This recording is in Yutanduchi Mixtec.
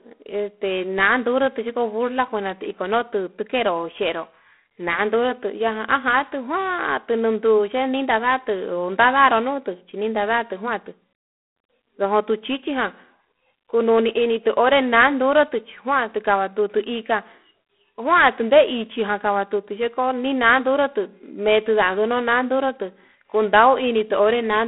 ete nangurutu xhiko burla, njunati ono tutu kenró xhero nandurutu iha aján tuu njuan anduu nuu yuye nintadatu okanaru nuu, tuu chini nadatu njuan tuu ndotu chichiján ununi ndikitu onre nanturutu, chikuan kikavatutu onré ika'a nguan nduu nde ichi nditavatu nduti xhiko ninan ndurutu meti tundan tunon nandurutu kundau initu na'an,